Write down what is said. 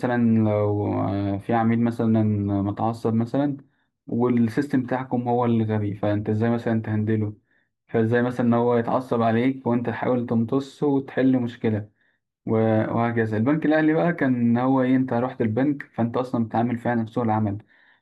مثلا لو آه، في عميل مثلا متعصب مثلا والسيستم بتاعكم هو اللي غبي فانت ازاي مثلا تهندله فازاي مثلا ان هو يتعصب عليك وانت تحاول تمتصه وتحل مشكلة و- وهكذا البنك الاهلي بقى كان إن هو ايه انت رحت البنك فانت اصلا بتتعامل فعلا في سوق العمل